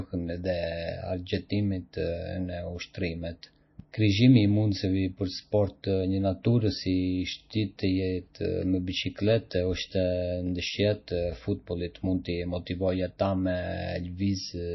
lojën edhe argëtimin në ushtrimet. Krijimi i mundësive për sport në natyrë, si shëtitjet me biçikletë ose ndeshjet e futbollit, mund t’i motivojë ata me lëvizë